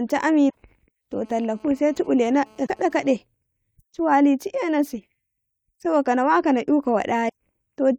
ance amina to tallafu se ci ulena kade, kade ci wali ci enasi saboka nawa ka na wako na''yu wada to